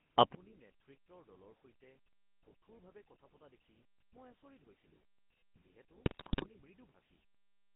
আপুনি নেতৃত্বৰ দলৰ সৈতে কঠোৰভাৱে কথা পতা দেখি মই আচৰিত হৈছিলো যিহেতু আপুনি মৃদুভাষী।